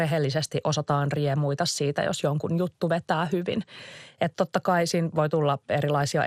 rehellisesti osataan riemuita siitä, jos jonkun juttu vetää hyvin. Että totta kai siinä voi tulla erilaisia